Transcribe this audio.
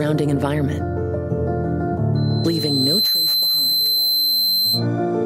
surrounding environment, leaving no trace behind.